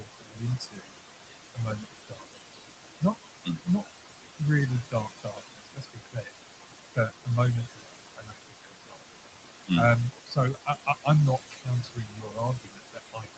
fall into a moment of darkness. Not mm. not really dark darkness. Let's be clear, but a moment of a lack of control. Mm. Um, so I, am not countering your argument that I have